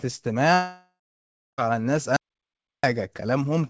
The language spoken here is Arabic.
استماع على الناس انا حاجه كلامهم